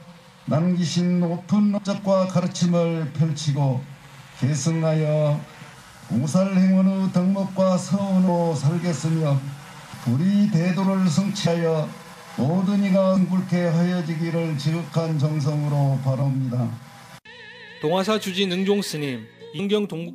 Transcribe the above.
남기신 높은 업적과 가르침을 펼치고 계승하여 우살행운의 덕목과 서운으로 살겠으며 우리 대도를 성취하여 모든 이가 성불케 하여지기를 지극한 정성으로 바란하옵니다. 동아사주진 능종 스님, 이영경 동국대